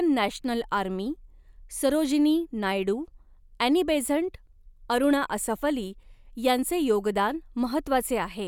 National army Sarojini Naidu Annie Besant Aruna Asaf Ali यांचे योगदान महत्त्वाचे आहे.